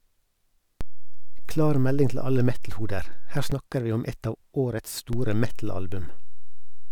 Klar melding til alle metalhoder; her snakker vi om ett av årets store metalalbum!